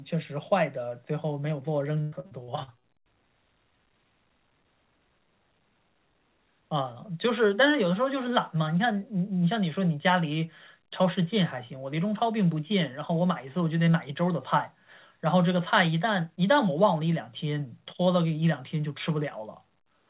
确实坏的，最后没有做，扔的很多。啊，就是，但是有的时候就是懒嘛。你看，你你像你说，你家离超市近还行，我离中超并不近。然后我买一次，我就得买一周的菜，然后这个菜一旦一旦我忘了一两天，拖了个一两天就吃不了了。